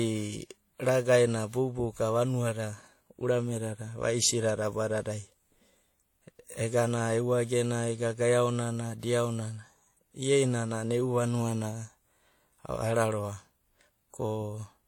ragaena boubou ka vanuada urame dada, vaisi dada abadadai, egana eu agena ega gaeaona diaona. Ie'inana a'ana e'u vanuana avararoa va ko